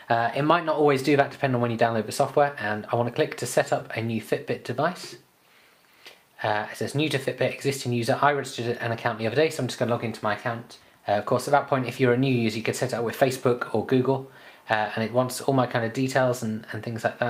Uh, it might not always do that depending on when you download the software and I want to click to set up a new Fitbit device. Uh, it says new to Fitbit, existing user. I registered an account the other day so I'm just going to log into my account. Uh, of course at that point if you're a new user you could set it up with Facebook or Google uh, and it wants all my kind of details and, and things like